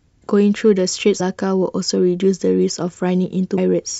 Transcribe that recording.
going through the straits Malacca would also reduce the risk of running into pirates